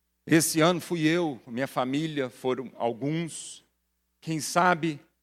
Esse ano fui eu, minha família, foram alguns. Quem sabe